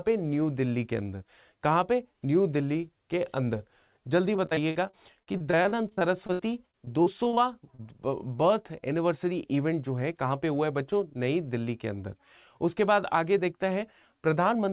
पे न्यू दिल्ली के अंदर कहाँ पे न्यू दिल्ली के अंदर जल्दी बताइएगा कि दयानंद सरस्वती 200वां बर्थ एनिवर्सरी इवेंट जो है कहाँ पे हुआ है बच्चों नई दिल्ली के अंदर उसके बाद आगे देखते हैं प्रधानमंत्री